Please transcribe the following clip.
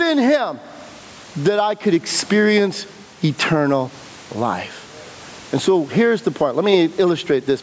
in Him that I could experience eternal life. And so here's the point. Let me illustrate this